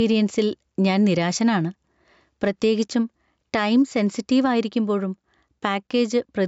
എക്സ്പീരിയൻസിൽ ഞാൻ നിരാശനാണ്, പ്രത്യേകിച്ചും ടൈം സെൻസിറ്റീവ് ആയിരിക്കുമ്പോഴും പാക്കേജ്